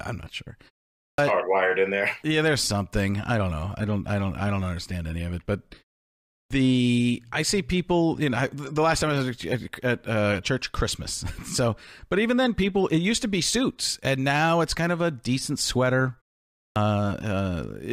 i'm not sure but it's hardwired in there yeah there's something i don't know i don't i don't i don't understand any of it but the I see people. You know, the last time I was at, uh, church Christmas. so, but even then, people. It used to be suits, and now it's kind of a decent sweater. uh, in,